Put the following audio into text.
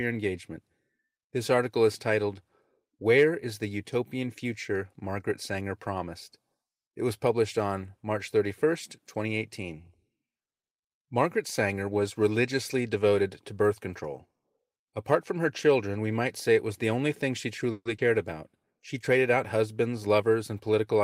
engagement. This article is titled, Where is the Utopian Future Margaret Sanger Promised? It was published on March 31st, 2018. Margaret Sanger was religiously devoted to birth control. Apart from her children, we might say it was the only thing she truly cared about. She traded out husbands, lovers, and political